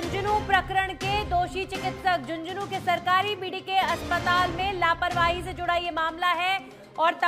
झुंझुनू प्रकरण के दोषी चिकित्सक झुंझुनू के सरकारी बीडी के अस्पताल में लापरवाही से जुड़ा ये मामला है और